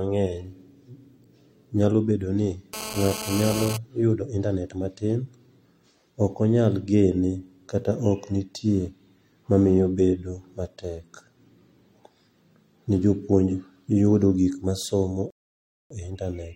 mang'eny, nyalo bedo ni ng'ato nyalo yudo intanet natin. Ok onyal gene kata ok nitie mamiyo obedo matek, ne jopuonj yudo gik ma somo e intanet.